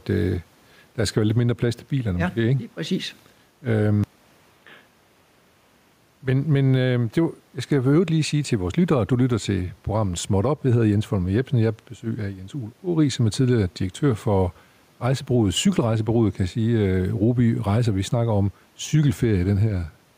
det, øh, der skal være lidt mindre plads til bilerne. Ja, måske, ikke? det er præcis. Øhm, men men øh, det var, jeg skal øvrigt lige sige til vores lyttere, du lytter til programmet Småt Op. Jeg hedder Jens Folmer Jebsen, jeg besøger Jens Ul Ori, som er tidligere direktør for rejsebureauet, cykelrejsebureauet, kan jeg sige, øh, Ruby Rejser. Vi snakker om cykelferie den her